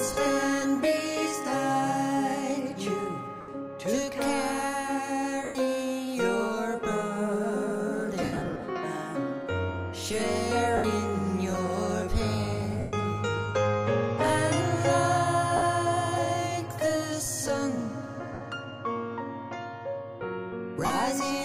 stand beside you to carry your burden and share in your pain. And like the sun rising